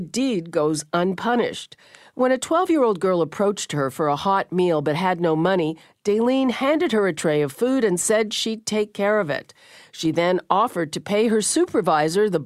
deed goes unpunished. When a 12 year old girl approached her for a hot meal but had no money, Dalene handed her a tray of food and said she'd take care of it. She then offered to pay her supervisor the